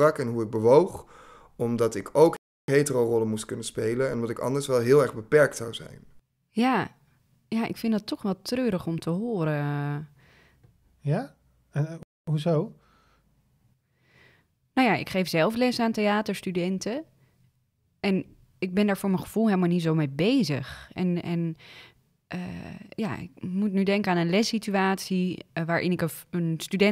en hoe ik bewoog, omdat ik ook hetero-rollen moest kunnen spelen en omdat ik anders wel heel erg beperkt zou zijn. Ja, ja, ik vind dat toch wel treurig om te horen. Ja? En eh, hoezo? Nou ja, ik geef zelf les aan theaterstudenten. En ik ben daar voor mijn gevoel helemaal niet zo mee bezig. En, en eh, ja, ik moet nu denken aan een lessituatie eh, waarin ik een, een, student